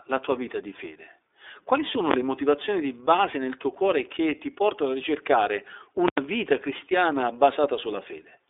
la tua vita di fede? Quali sono le motivazioni di base nel tuo cuore che ti portano a ricercare una vita cristiana basata sulla fede?